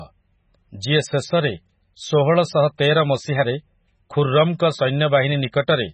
ଯିଏ ଶେଷରେ ଷୋହଳଶହତେର ମସିହାରେ ଖୁର୍‌ରମ୍‌ଙ୍କ ସୈନ୍ୟବାହିନୀ ନିକଟରେ